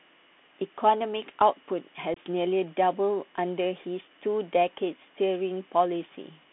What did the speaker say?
economic output has nearly doubled under his two decades steering policy